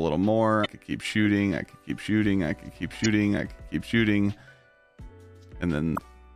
little more. could keep shooting. I could keep shooting. I could keep shooting. I could keep shooting. And then